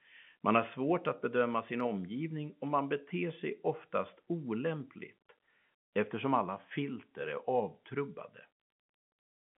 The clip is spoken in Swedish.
Man har svårt att bedöma sin omgivning och man beter sig oftast olämpligt eftersom alla filter är avtrubbade.